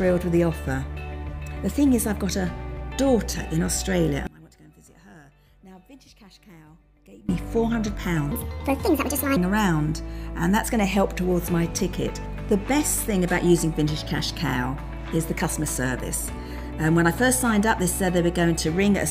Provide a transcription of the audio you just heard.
thrilled with the offer. The thing is, I've got a daughter in Australia, and I want to go and visit her. Now, Vintage Cash Cow gave me £400 for things that were just lying around, and that's going to help towards my ticket. The best thing about using Vintage Cash Cow is the customer service. And when I first signed up, they said they were going to ring at a